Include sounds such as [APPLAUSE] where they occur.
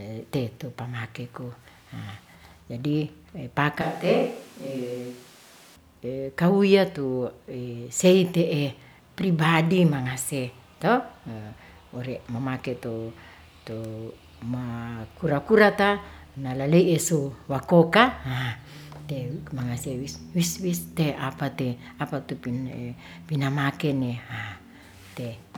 teto pamakeko. jadi mopaka te [HESITATION] kauya tu seitee pribadi mangase, to ure mamake tu kura-kura ta nalalei isu wakoka ahh te mangase wis wis te apate [HESITATION] pinamaken ehh ta.